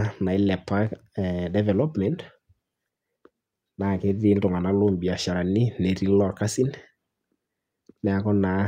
nailepa development naa ketii iltung'anak loobisharani netii ilorkasin neeku naa